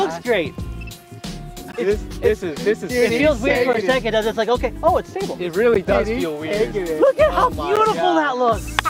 looks great this, this is this is. it feels weird for a second, as It's like okay, oh, it's stable. It really does Dude, feel weird. Look at oh how beautiful that looks.